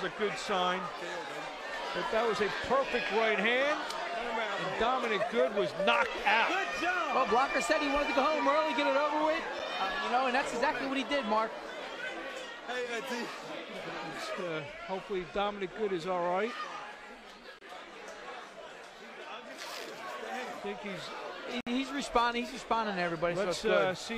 a good sign. But that was a perfect right hand. And Dominic Good was knocked out. Good job. Well, Blocker said he wanted to go home early, get it over with. Uh, you know, and that's exactly what he did, Mark. Hey, Just, uh, hopefully Dominic Good is all right. I think he's he's responding. He's responding to everybody. Let's so uh, see